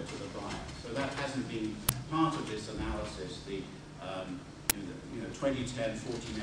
to the buyer. So that hasn't been part of this analysis, the, um, you know, the you know, 2010,